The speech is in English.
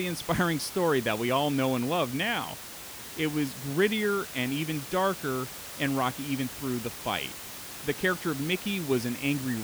the inspiring story that we all know and love now. It was grittier and even darker, and Rocky even threw the fight. The character of Mickey was an angry